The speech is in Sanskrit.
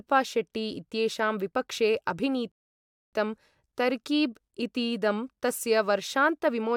शिल्पा शेट्टी इत्येषां विपक्षे अभिनीतं तरकीब इतीदं तस्य वर्षान्तविमोचनम्